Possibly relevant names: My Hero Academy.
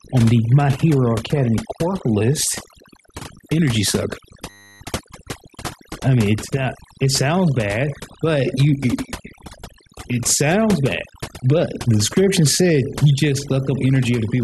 on the My Hero Academy quirk list. Energy suck. I mean, it's not. It sounds bad, but you. It, it sounds bad, but the description said you just suck up energy of the people